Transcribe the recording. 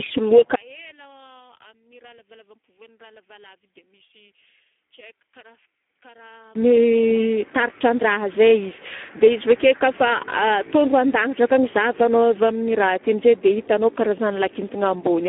misy loaka hely amin'ny raha lavalava ampovoan'ny raha lavalava io dia misy tsy haiko karaha f- karaha mitaratra an-draha zay izy. Dia izy vake kafa atondro an-dangitra kao izahavagnao avy amin'ny raha ty dia hitanao karazagn'ny lakintana ambony